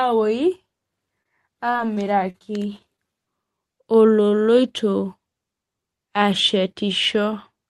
baoi amiraki ololoito ashetisho